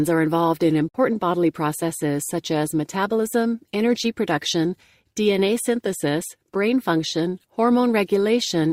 are involved in important bodily processes such as metabolism, energy production, DNA synthesis, brain function, hormone regulation,